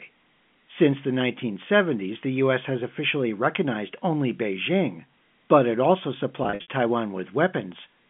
Since the 1970s, the U.S. has officially recognized only Beijing, but it also supplies Taiwan with weapons